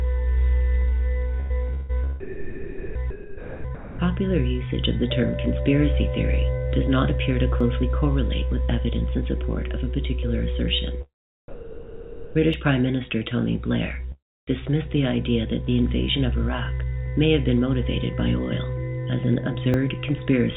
popular usage of the term conspiracy theory does not appear to closely correlate with evidence in support of a particular assertion. British Prime Minister Tony Blair dismissed the idea that the invasion of Iraq may have been motivated by oil as an absurd conspiracy